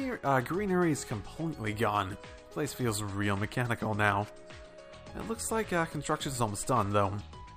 uh, greenery is completely gone. The place feels real mechanical now. It looks like uh, construction is almost done, though.